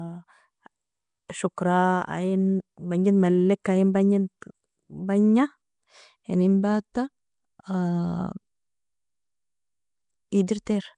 shokra ein banjid maleka ein banja inenbata idirter tir.